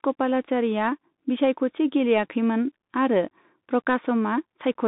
राजगपालाचारिआ बिसायख'थि गेलेयाखैमोन आरो प्रकाशमआ